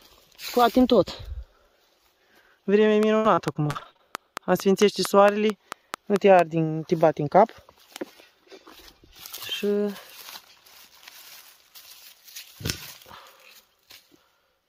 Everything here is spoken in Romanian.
Scoatem tot. Vreme minunată acum. Asfințește soarele, nu te arde, te bati în cap. Și